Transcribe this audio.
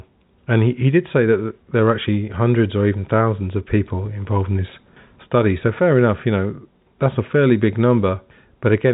And he, he did say that there are actually hundreds or even thousands of people involved in this study. So, fair enough, you know, that's a fairly big number. But again,